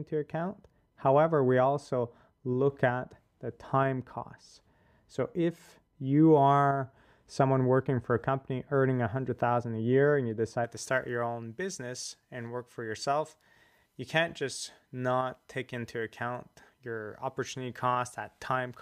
into account. However, we also look at the time costs. So if you are someone working for a company earning a 100,000 a year and you decide to start your own business and work for yourself, you can't just not take into account your opportunity cost, that time